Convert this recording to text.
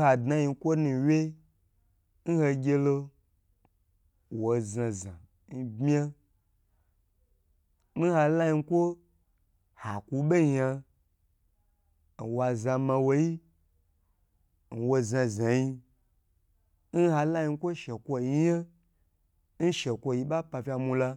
ohadna yinkwonuwg nhogye lo owo zna zna nbm nhoye hala yinkwo haku bo yan owaza mawoyi owo za za yi, nhoye hala yi kwo shekwoyi yan nsshekwo ba pa ta mula